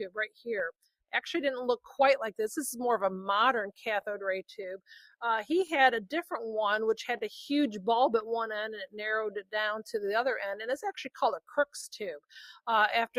tube right here actually didn't look quite like this. This is more of a modern cathode ray tube. Uh, he had a different one which had a huge bulb at one end and it narrowed it down to the other end, and it's actually called a Crookes tube uh, after